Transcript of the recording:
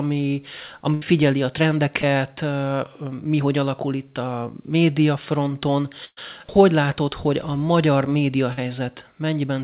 ami, ami figyeli a trendeket, mi hogy alakul itt a média fronton. Hogy látod, hogy a magyar média helyzet mennyiben